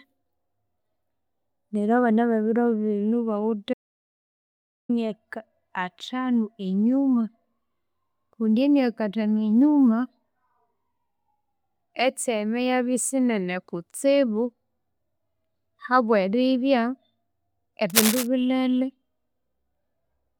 neryo abana bebiro bino bawithe eyaka athanu enyuma. Kundi emyaka athanu enyuma, etseme yabya isinene kutsibu habweribya ebindu binene